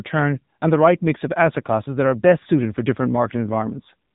return, and the right mix of asset classes that are best suited for different market environments.